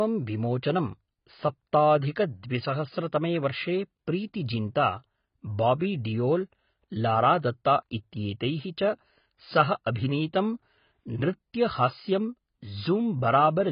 विमोचनं सप्ताधिकद्विसहस्रतमे वर्षे प्रीति जिन्ता, बाबी डीयोल्, लारा दत्ता इत्येतैः च सह अभिनीतं नृत्यहास्यं झूम् बराबर